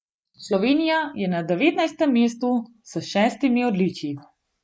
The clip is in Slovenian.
Slovenija je na devetnajstem mestu s šestimi odličji.